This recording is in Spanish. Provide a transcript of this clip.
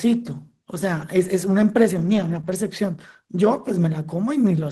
O sea, es, es una impresión mía, una percepción. Yo pues me la como y ni lo